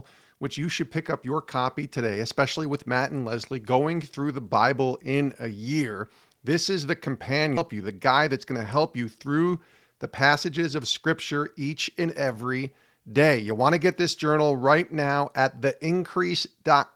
which you should pick up your copy today, especially with Matt and Leslee going through the Bible in a year. This is the companion help you, the guy that's going to help you through the passages of Scripture each and every day. You want to get this journal right now at theincrease.com